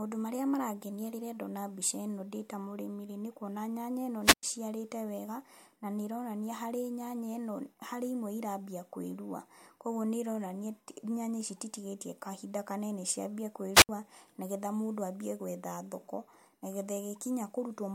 Maũndũ marĩa marangenia rĩrĩa ndona mbica ĩno ndĩ ta mũrĩmi rĩ nĩkuona nyanya ĩno nĩĩciarĩte wega na nĩironania nĩ harĩ imwe irambia kwĩrua, koguo nĩironania nyanya ici ititigitie kahinda kanene ciambie kwĩrua nĩgetha mũndũ ambie gwetha thoko. Nĩgetha ĩgĩkinya kũrutwo